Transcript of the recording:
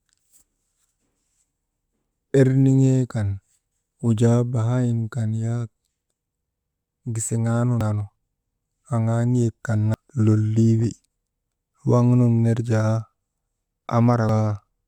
Erniŋee kan wujaa bahaayim kan yak gisiŋaa nun nindaanu aŋaa niyek kan lolii wi, waŋ nun ner jaa amaragu kaa,